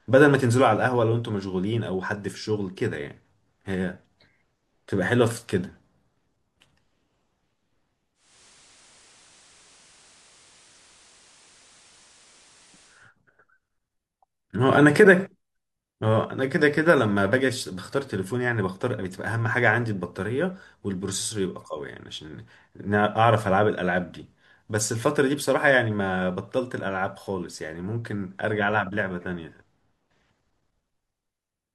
بدل ما تنزلوا على القهوة لو انتوا مشغولين او حد في شغل كده يعني هي بتبقى حلوة في كده هو انا كده اه انا كده كده لما باجي أش- بختار تليفون يعني بختار بتبقى اهم حاجه عندي البطاريه والبروسيسور يبقى قوي يعني عشان نا- اعرف العاب الالعاب دي بس الفتره دي بصراحه يعني ما بطلت الالعاب خالص يعني ممكن ارجع العب لعبه تانية